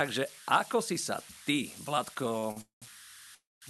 Takže ako si sa ty, Vladko,